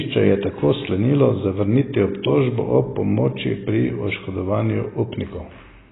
je tako sklenilo zavrniti obtožbo o pomoči pri oškodovanju upnikov.